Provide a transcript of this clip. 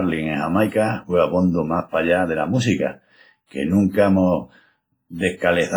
Marley en Jamaica hue abondu más pallá dela música. Que nunca mos descaleçamus